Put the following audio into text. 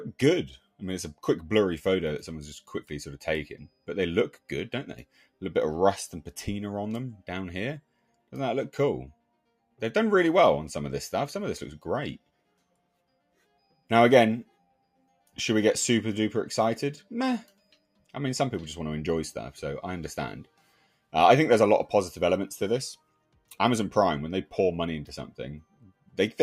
look good. I mean, it's a quick blurry photo that someone's just quickly sort of taken, but they look good, don't they? A little bit of rust and patina on them down here. Doesn't that look cool? They've done really well on some of this stuff. Some of this looks great. Now again, should we get super duper excited? Meh, I mean, some people just want to enjoy stuff, so I understand. Uh, I think there's a lot of positive elements to this. Amazon Prime, when they pour money into something, they, they